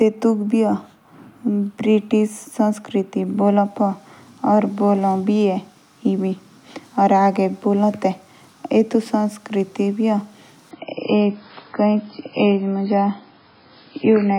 टेटुक ब्रिटिश संस्कृति बी बोलो पोआ। या आगे बी बोलो ते। ईजी संस्कृति बी ए कहि चीज मुझ प्रभावित ए।